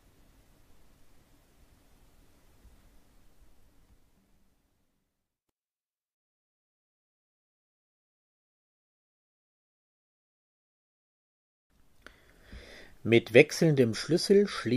Mit wechselndem Schlüssel schließt